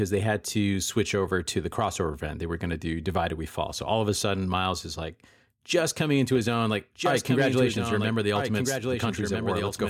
they had to switch over to the crossover event. They were going to do Divided We Fall. So all of a sudden, Miles is like just coming into his own, like, all right, congratulations, you're a member of the Ultimates, the country's at war, let's go